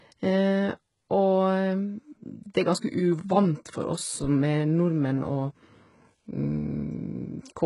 Og det er ganske uvant for oss som er nordmenn, å